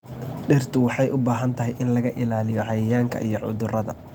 Dhirtu waxa ay u baahantahay in laga ilaaliyo cayayaanka iyo cudurada.